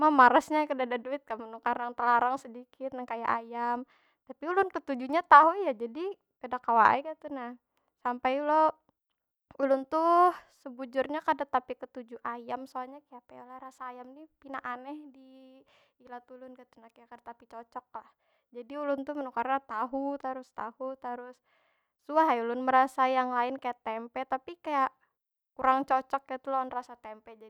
ma marasnya ai kadada duit kah menukar nang telarang sedikit, nang kaya ayam. Tapi ulun ketujunya tahu ya jadi, kada kawa ai kaytu nah. Sampai lo, ulun tuh sebujurnya kada tapi ketuju ayam. Soalnya kayapa yo lah, rasa ayam nih pina aneh di ilat ulun kaytu nah. Kaya kada tapi cocok lah. Jadi ulun tu menukarnya tahu tarus tahu tarus. Suah ai ulun merasai yang lain kaya tempe, tapi kaya, kurang cocok kaytu lawan rasa tempe. Jadi